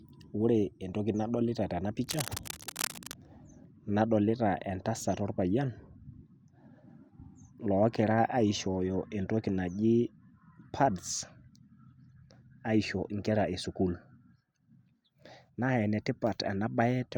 Ore entoki nadolita tena pisha, nadolita entasat ilpayian, loogira aishooyo entoki naji pads aisho inkera e sukuul. Naa enetipat ena bae